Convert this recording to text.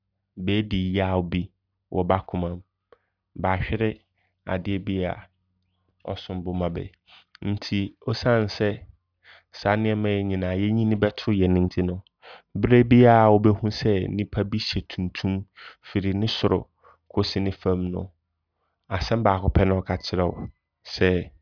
bɛɛdi yaw bi wɔ bɛ akomam. Bɛahwere adeɛ bia ɔsombo ma bɛ. Nti ɔsiane sɛ saa nneɛma wei nyinaa yɛ nyini bɛtooyɛ no nti. Berɛ biaa wobɛhu sɛ nnipa bi hyɛ tuntum firi ne soro kɔsi ne fam no asɛm baako pɛ ne ɔka kyerɛ wo. Sɛɛ